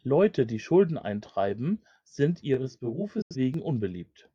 Leute, die Schulden eintreiben, sind ihres Berufes wegen unbeliebt.